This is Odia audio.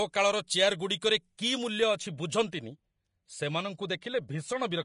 ଆଗକାଳର ଚେୟାରଗୁଡ଼ିକରେ କି ମୂଲ୍ୟ ଅଛି ବୁଝନ୍ତିନି, ସେମାନଙ୍କୁ ଦେଖିଲେ ଭୀଷଣ